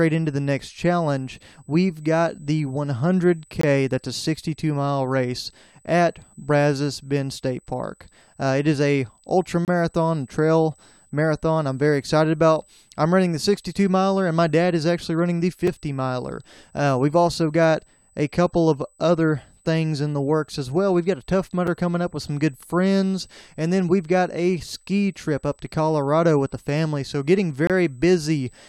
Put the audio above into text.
into the next challenge, we've got the 100K, that's a 62 mile race at Brazos Bend State Park. Uh, it is a ultra marathon trail marathon I'm very excited about. I'm running the 62 miler, and my dad is actually running the 50 miler. Uh, we've also got a couple of other things in the works as well. We've got a Tough Mudder coming up with some good friends, and then we've got a ski trip up to Colorado with the family. So getting very busy,